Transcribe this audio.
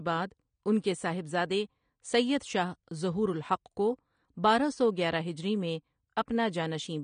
بعد ان کے صاحبزادے سید شاہ ظہورالحق کو بارہ سو گیارہ ہجری میں اپنا جانشیں